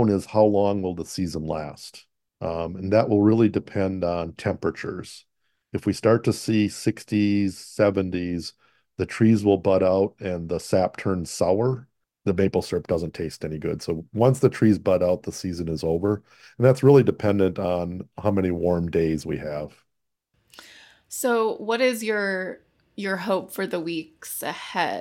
is how long will the season last? Um, and that will really depend on temperatures. If we start to see 60s, 70s, the trees will bud out and the sap turns sour the maple syrup doesn't taste any good. So once the trees bud out, the season is over. And that's really dependent on how many warm days we have. So what is your your hope for the weeks ahead?